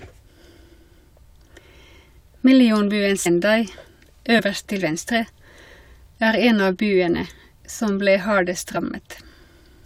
Millionbyen Sendai (øverst til venstre) er en av byene som ble hardest rammet.